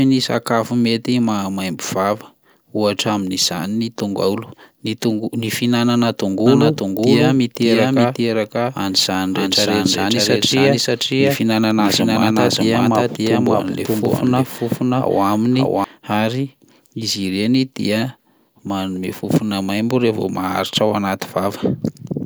ny sakafo mety mahamaimbo vava: ohatra amin'izay ny tongolo, ny tongo- ny fihinanana tongolo dia miteraka an'izany rehetrarehetra zany satria ny fihinanana azy manta dia mampitombo an'le fofona ao aminy ary izy ireny dia manome fofona maimbo raha vao maharitra ao anaty vava.